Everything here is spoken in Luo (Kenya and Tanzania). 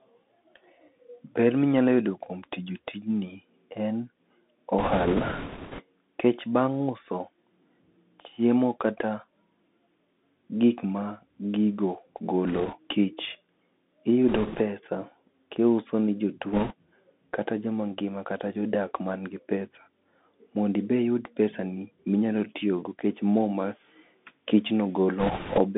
Ber minyalo kuom imo tijni en ohala nikech bang' uso chiemo kata gikma gigo golo, kich, iyudo pesa[c] kiuso ne jotuo kata joma ngima kata jodak man gi pesa mondo ibe iyu pesani miyalo tiyogo nikech moo ma kich no golo ober